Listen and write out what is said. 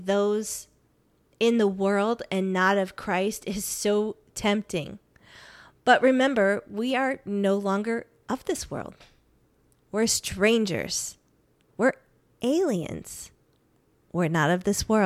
those in the world and not of Christ is so tempting. But remember, we are no longer of this world. We're strangers. We're aliens. We're not of this